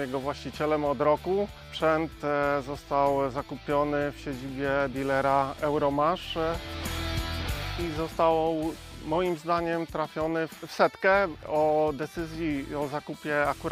jego właścicielem od roku. Sprzęt e, został zakupiony w siedzibie dealera Euromash e, i został moim zdaniem trafiony w setkę. O decyzji o zakupie akurat